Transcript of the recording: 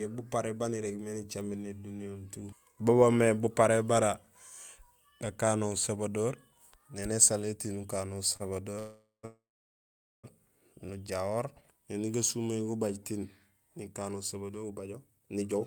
buparé baan irégmé nicaméné duniyehoom tout bo boomé buparé bara gakano usabadoor. Néni ésalo étiiŋ nukano nikano gasabadoor nijahor éni gasumey gubaj tiin nikano gasabador nijoow